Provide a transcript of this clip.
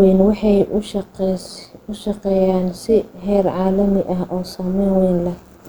waxay u shaqeeyaan si heer caalami ah oo saamayn wayn leh.